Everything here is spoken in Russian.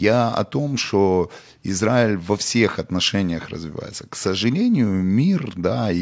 я о том, что Израиль во всех отношениях развивается. К сожалению, мир, да,